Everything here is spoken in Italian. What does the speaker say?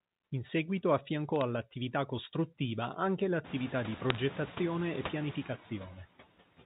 In seguito affiancò all'attività costruttiva anche l'attività di progettazione e pianificazione.